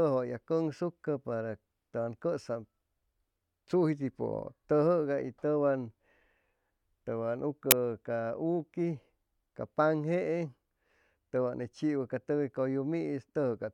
hʉy yacʉnsucʉ para que tʉwan cʉzʉ tzujitipʉjo tʉjʉgay tʉwan ucʉ ca uqui ca pan geeŋ tʉwan hʉy chihua ca tʉk hʉy cʉyumi tʉyjʉc cap